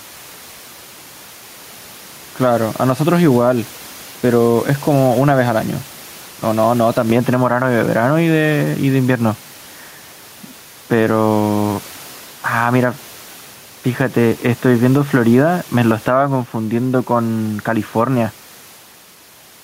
claro, a nosotros igual, pero es como una vez al año. No, no, no, también tenemos verano y de verano y de, y de invierno. Pero, ah, mira, fíjate, estoy viendo Florida, me lo estaba confundiendo con California.